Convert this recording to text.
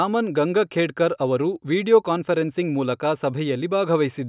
ರಾಮನ್ ಗಂಗಖೇಡ್ಕರ್ ಅವರು video conferencing ಮೂಲಕ ಸಭೆಯಲ್ಲಿ ಭಾಗವಹಿಸಿದ್ದರು.